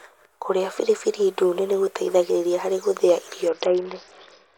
Kũrĩa biribiri ndune nĩgũteithagia harĩ gũthia irio ndainĩ.